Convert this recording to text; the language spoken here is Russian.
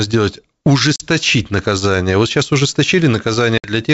сделать, ужесточить наказание. Вот сейчас ужесточили наказание для тех,